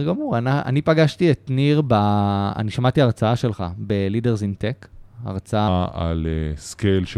גמור. אני, אני פגשתי את ניר, ב... אני שמעתי הרצאה שלך ב-Leaders in Tech, הרצאה על uh, אה, סקייל של